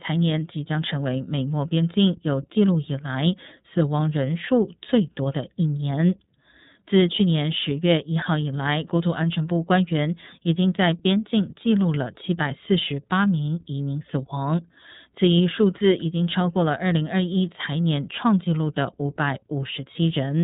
财年即将成为美墨边境有记录以来死亡人数最多的一年。自去年十月一号以来，国土安全部官员已经在边境记录了七百四十八名移民死亡。此一数字已经超过了二零二一财年创纪录的五百五十七人。